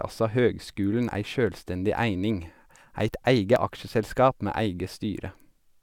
altså høgskulen ei sjølvstendig eining , eit eige aksjeselskap med eige styre.